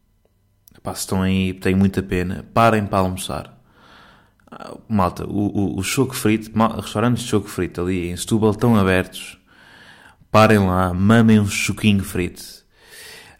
Pá, se estão aí, tem muita pena. Parem para almoçar. Ah, malta, o, o, o choco frito, mal, restaurantes de choco frito ali em Setúbal estão abertos. Parem lá, mamem um choquinho frito.